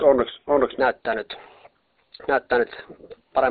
onneksi, onneksi näyttää, nyt, näyttää nyt